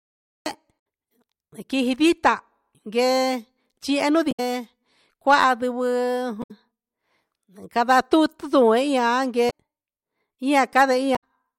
quijivita guee chehe nuun cuaha ndigui cavandutuian guee ia cave ia.